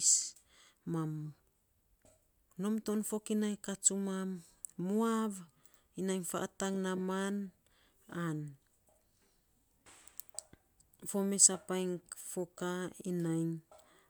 mam non ton fokinai ka tsumam, muav, iny fa atang naaman an fo mes a painy foka iny nai